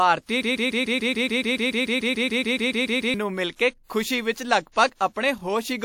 ਭਾਰਤੀ ਨੂੰ ਮਿਲ ਕੇ ਖੁਸ਼ੀ ਵਿੱਚ ਲਗਭਗ ਆਪਣੇ ਹੋਸ਼ ਹੀ